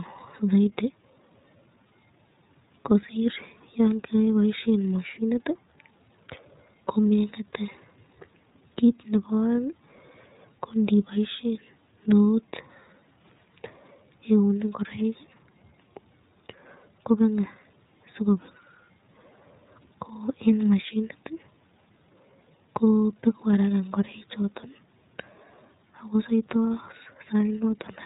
saiti, kosir yon keboisyen mashinit ko